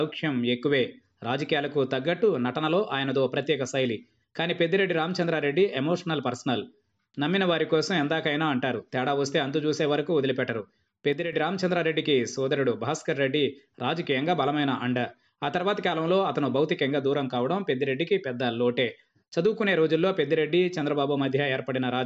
లౌక్యం ఎక్కువే రాజకీయాలకు తగ్గట్టు నటనలో ఆయనదో ప్రత్యేక శైలి కానీ పెద్దిరెడ్డి రామచంద్రారెడ్డి ఎమోషనల్ పర్సనల్ నమ్మిన వారి కోసం ఎందాకైనా అంటారు తేడా వస్తే అంతు చూసే వరకు వదిలిపెట్టరు పెద్దిరెడ్డి రామచంద్రారెడ్డికి సోదరుడు భాస్కర్ రెడ్డి రాజకీయంగా బలమైన అండ ఆ తర్వాత కాలంలో అతను భౌతికంగా దూరం కావడం పెద్దిరెడ్డికి పెద్ద లోటే చదువుకునే రోజుల్లో పెద్దిరెడ్డి చంద్రబాబు మధ్య ఏర్పడిన